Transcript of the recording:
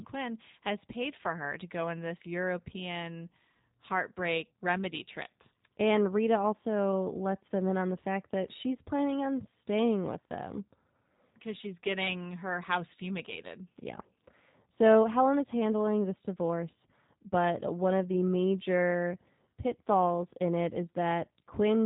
Quinn, has paid for her to go on this European heartbreak remedy trip. And Rita also lets them in on the fact that she's planning on staying with them. Because she's getting her house fumigated. Yeah. So Helen is handling this divorce, but one of the major pitfalls in it is that Quinn